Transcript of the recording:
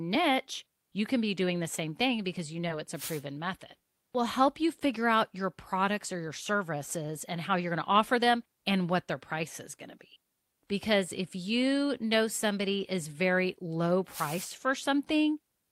niche, you can be doing the same thing because you know it's a proven method. Will help you figure out your products or your services and how you're going to offer them and what their price is going to be. Because if you know somebody is very low priced for something,